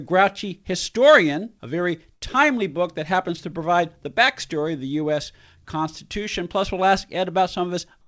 Grouchy Historian, a very timely book that happens to provide the backstory of the U.S. Constitution. Plus, we'll ask Ed about some of his